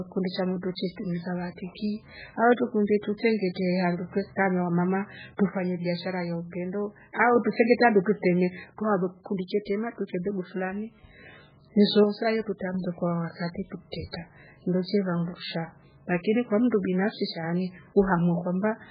kikundi cha mutru che tengenesa batiki, au tukundi tusengete handu twretramia wamama tufanye biashara ya upendo, au tusengete handu tutreme truharuwe kikundi chetrema tuikiye mbegu fulani nisosayo trutamle kwa wakati trutretra ndo cheva indusha, lakini kwa mndu binafsi sha ani we hamua kwamba